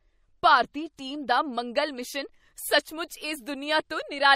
ਭਾਰਤੀ team ਦਾ ਮੰਗਲ mission ਸੱਚਮੁੱਚ ਇਸ ਦੁਨੀਆ ਤੋਂ ਨਿਰਾਲਾ